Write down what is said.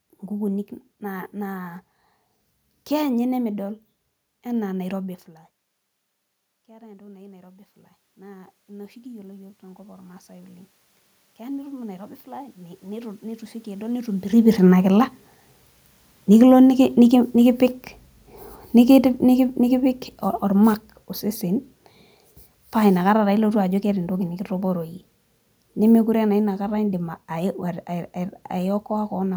nkukunik naa keya ninye nemidol anaa Nairobi fly keetae entoki naji Nairobi fly naa Ina oshi kiyiolo iyiook te nkop oormaasae oleng. keya nitum Nairobi fly niitu isioki adol neitu impiripir Ina kila nikilo nikipik ol mark osesen. paa inakata taa ilotu ajo keeta entoki nikitaporoyie, nemekure taa inakata idim ayokoa koona